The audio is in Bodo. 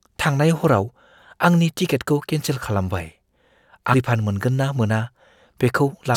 थांनाय हरआव आंनि टिकेटखौ केन्सेल खालामबाय। रिफान्ड मोनगोन ना मोना बेखौ